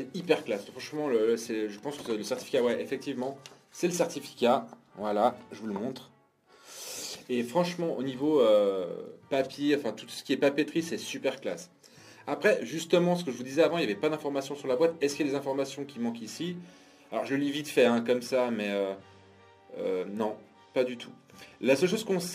c'est hyper classe. Franchement, je pense que c'est le certificat, ouais, effectivement, c'est le certificat. Voilà, je vous le montre. Et franchement, au niveau euh, papier, enfin tout ce qui est papeterie, c'est super classe. Après, justement, ce que je vous disais avant, il n'y avait pas d'informations sur la boîte. Est-ce qu'il y a des informations qui manquent ici alors je lis vite fait, hein, comme ça, mais euh, euh, non, pas du tout. La seule chose qu'on